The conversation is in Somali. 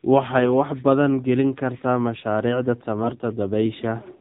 Waxay wax badan gelin kartaa mashaariicda tamarta dabaysha.